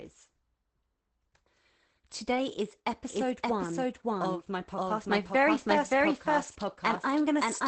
Today is episode one of my podcast, my very first podcast, and I'm going to start